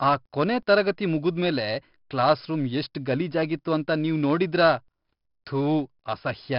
ಆ ಕೊನೆ ತರಗತಿ ಮುಗುದ್ಮೇಲೆ ಕ್ಲಾಸ್ರೂಂ ಎಷ್ಟ್ ಗಲೀಜಾಗಿತ್ತು ಅಂತ ನೀವ್ ನೋಡಿದ್ರಾ? ಥೂ, ಅಸಹ್ಯನಪ.